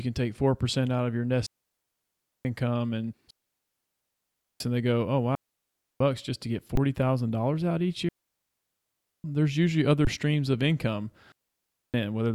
can take 4% out of your nest income. And so and they go, oh, wow, bucks just to get $40,000 out each there's usually other streams of income in, whether